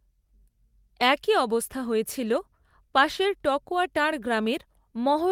একই অবস্থা হয়েছিল পাশের টকূয়াটাঁড় গ্রামের মহোর